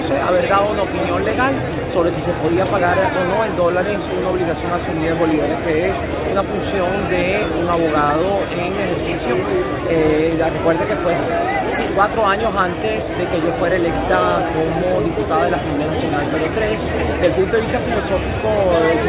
haber dado una opinión legal sobre si se podía pagar o no en dólares una obligación asumida en bolívares, que es una función de un abogado en ejercicio. Eh, recuerda que fue cuatro años antes de que yo fuera electa como diputada de la Asamblea Nacional. Pero tres, del punto de vista filosófico,